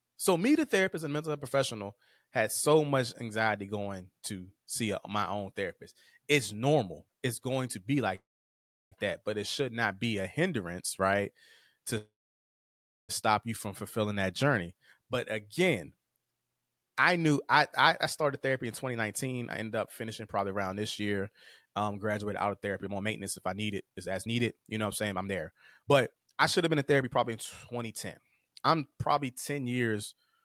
So me, the therapist and mental health professional, had so much anxiety going to see a, my own therapist it's normal. It's going to be like that, but it should not be a hindrance, right? To stop you from fulfilling that journey. But again, I knew I I started therapy in 2019. I ended up finishing probably around this year. Um, graduated out of therapy. I'm on maintenance if I need it, is as needed. You know what I'm saying? I'm there. But I should have been in therapy probably in 2010. I'm probably 10 years